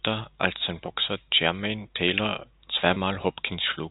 als sein Boxer Jermain Taylor zwei Mal Hopkins schlug.